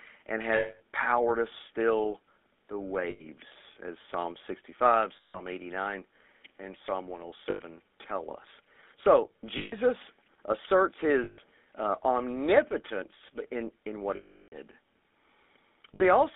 and has power to still the waves, as Psalm 65, Psalm 89, and Psalm 107 tell us. So Jesus asserts his uh, omnipotence in, in what did. he